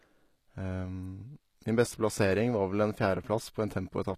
Min beste plassering var vel en fjerdeplass på en tempoetappe